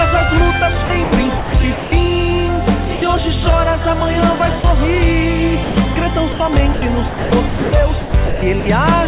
as lutas têm princípio e fim. Se hoje choras, amanhã vai sorrir. Crê tão somente no Senhor teu Deus, que ele age